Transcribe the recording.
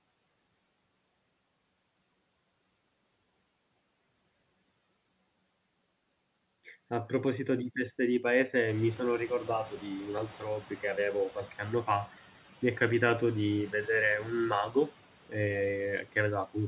A proposito di feste di paese, mi sono ricordato di un altro hobby che avevo qualche anno fa mi è capitato di vedere un mago eh, che aveva comunque